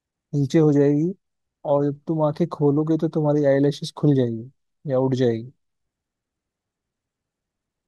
नीचे हो जाएगी और जब तुम आंखें खोलोगे तो तुम्हारी आई लैशेस खुल जाएगी या उड़ जाएगी